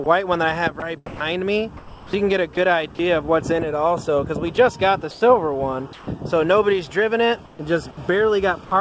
white one that I have right behind me. So you can get a good idea of what's in it also because we just got the silver one. So nobody's driven it. It just barely got